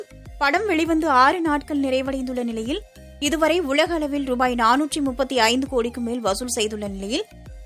படம் வெளிவந்து ஆறு நாட்கள் நிறைவடைந்துள்ள நிலையில் இதுவரை உலக அளவில் ரூபாய் நானூற்றி முப்பத்தி ஐந்து கோடிக்கு மேல் வசூல் செய்துள்ள நிலையில்